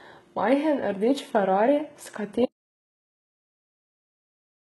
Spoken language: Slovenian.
Majhen rdeč ferrari, s katerim babičinega